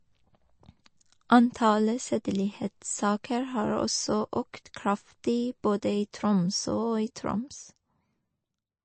Antallet sedelighetssaker har også økt kraftig, både i Tromsø og i Troms.